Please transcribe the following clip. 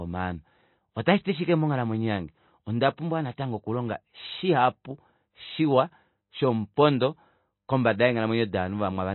omaano otashiti shike monghalamwenyo yange ondapumbwa yoo natango okulonga shihapu shiwa shomupondo kombada yeenghalamwenyo dovanhu vamwe ava